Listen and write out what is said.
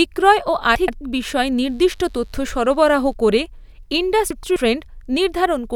বিক্রয় ও আর্থিক বিষয়ে নির্দিষ্ট তথ্য সরবরাহ করে ইন্ডাস্ট্রি ট্রেন্ড নির্ধারণ